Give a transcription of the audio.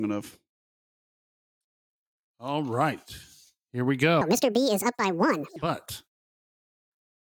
enough. All right. Here we go. Mr. B is up by one, Damn. but